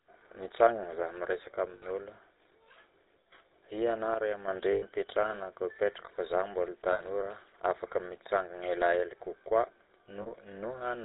e mitsahgan zaho miresaka aminolo io ana Raiamandreny mipetraha ana ko ipetraka ana kia ipetraka fa zaho mbola tanora afaka Mitsangana elaela kokoa no noho ana